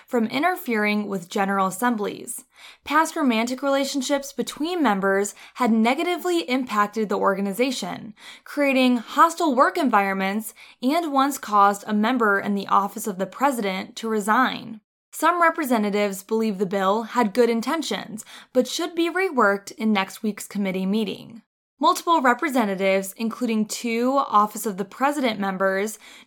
from interfering with general assemblies. Past romantic relationships between members had negatively impacted the organization, creating hostile work environments and once caused a member in the office of the president to resign. Some representatives believe the bill had good intentions, but should be reworked in next week's committee meeting. Multiple representatives, including two Office of the President members,